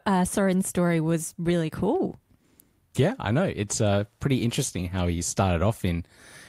uh, Søren's story was really cool. Yeah, I know. It's uh, pretty interesting how he started off in